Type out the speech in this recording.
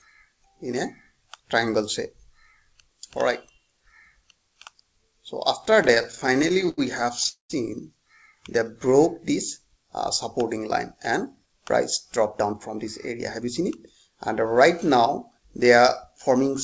in a triangle shape all right so after that finally we have seen they broke this uh, supporting line and price dropped down from this area have you seen it and right now they are forming